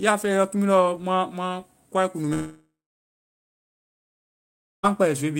Ya fɛ i yɔ kiimu lɔ mua-mua kuai kuŋdu mɛ ba kpɛ, soii